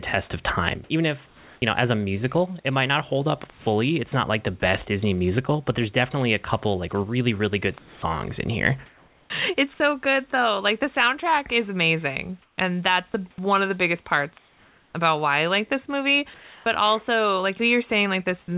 test of time even if you know as a musical it might not hold up fully it's not like the best disney musical but there's definitely a couple like really really good songs in here it's so good though like the soundtrack is amazing and that's the one of the biggest parts about why I like this movie, but also like you're saying, like this